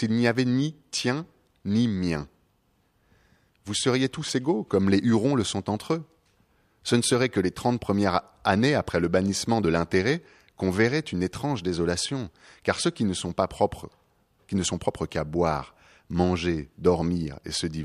s'il n'y avait ni tien ni mien vous seriez tous égaux, comme les Hurons le sont entre eux. Ce ne serait que les trente premières années après le bannissement de l'intérêt qu'on verrait une étrange désolation, car ceux qui ne sont pas propres, qui ne sont propres qu'à boire, manger, dormir et se